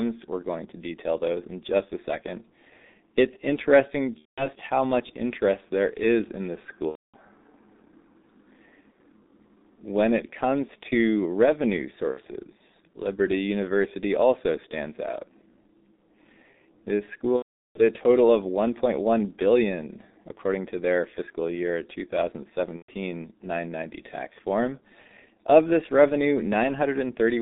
we're going to detail those in just a second. It's interesting just how much interest there is in this school. When it comes to revenue sources, Liberty University also stands out. This school a total of 1.1 billion according to their fiscal year 2017 990 tax form. Of this revenue, 931.7